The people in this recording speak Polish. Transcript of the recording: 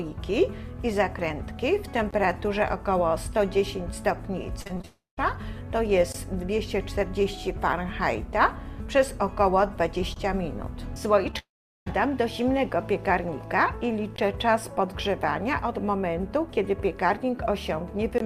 słoiki i zakrętki w temperaturze około 110 stopni Celsjusza, to jest 240 Fahrenheita przez około 20 minut. Słoiczki wkładam do zimnego piekarnika i liczę czas podgrzewania od momentu, kiedy piekarnik osiągnie